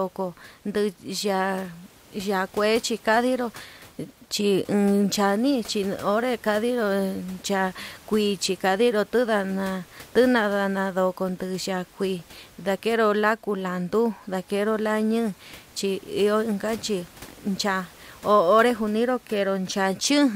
ndoko nuu yaa ya'á kue chi kandiró, chi ndun chani chí onré kandiró chi ya kuii kandiró tundana tudana ko konduxhia, akuii ndakenru la kulandu tuu lakenro ñanña chi iho unka chí cha'a ho onre junido ke'e knero cha chún